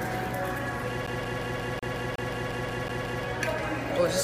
Oh, it's a